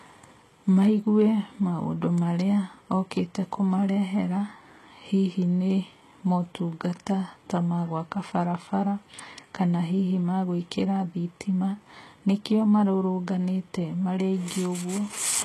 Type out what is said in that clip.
maigue maũndũ marĩa okĩte kũmarehera, hihi nĩ motungata ta ma gwaka barabara, kana hihi ma gwĩkĩra thitima, nĩkĩo marũrũnganĩte marĩ aingĩ ũguo